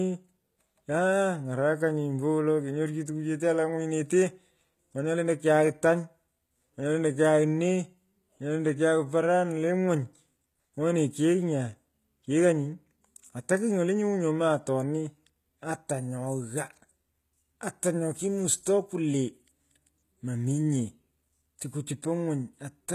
aah ng’arakonyi ombowolo kinyorchinyi tukuchete atak ng’unyinete. ng’o nyaendo kiaghaai tany. ng’o nyalendoi kiaghaai nee. ny’onyolenda parani mii ng’ony. ny’onyini kigh nyaa kighanyi ata kigh nyole nyeng’u nyo mi atoni. ata nyo ghaa. ata nyo kimustoy kwulee. mominyee. Tukuchu po ny’uny. ata